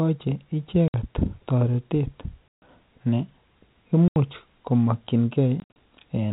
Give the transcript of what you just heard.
kekoche icheget toretet ne imuch komokchingei en